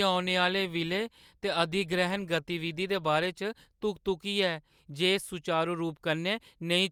औने आह्‌ले विलय ते अधिग्रैह्‌ण गतिविधि दे बारे च धुक-धुकी ऐ जे एह् सुचारू रूप कन्नै नेईं